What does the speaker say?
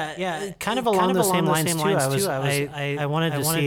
Yeah, uh, kind of along those same lines too. I was I I wanted